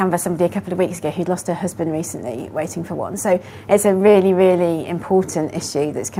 canvassed somebody a couple of weeks ago who'd lost her husband recently waiting for one. So it's a really, really important issue that's